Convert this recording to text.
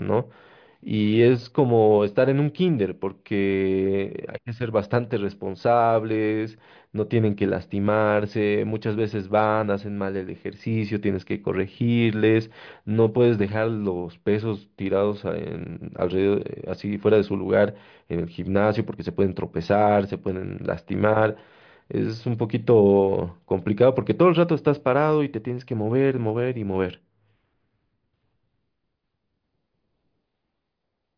¿no? Y es como estar en un kinder porque hay que ser bastante responsables, no tienen que lastimarse, muchas veces van, hacen mal el ejercicio, tienes que corregirles. No puedes dejar los pesos tirados a- en- alrededor, eh, así fuera de su lugar en el gimnasio porque se pueden tropezar, se pueden lastimar. Es un poquito complicado porque todo el rato estás parado y te tienes que mover, mover y mover.